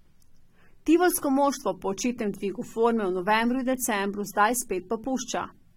Tivolsko moštvo po očitnem dvigu forme v novembru in decembru zdaj spet popušča.